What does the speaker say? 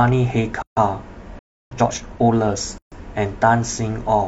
Bani Haykal George Oehlers and Tan Sin Aun